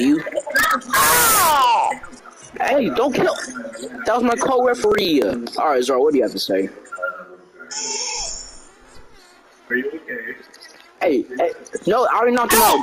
you. Oh. Hey, don't kill! That was my co-referee! Alright, Zara, what do you have to say? Are you okay? Hey, hey, no, I already knocked him out,